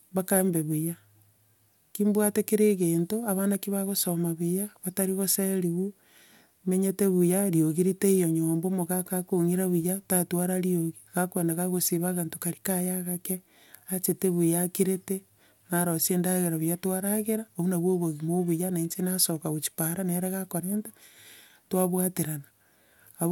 mpaka mbe buya. Ki nibwate kera egento, abana ki bagosoma buya, batari goseriwa, nimenyete buya, riogi ritaiyo nyomba omogaka akong'ira buya, tatwara riogi, gakogenda kagosiba aganto kari kaye agake, achete buya akirete, narosia endagera buya twaragera, obwa nabwo obogima obuya, na inche nasoka gochia para, nere gakorenta, twabwaterana. Abwo